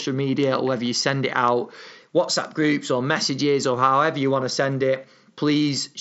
media or whether you send it out, WhatsApp groups or messages or however you want to send it. Please